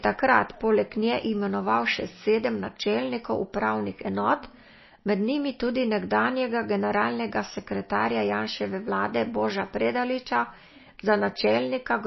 takrat poleg nje imenoval še sedem načelnikov upravnih enot, med njimi tudi nekdanjega generalnega sekretarja Janševe vlade Boža Predaliča za načelnika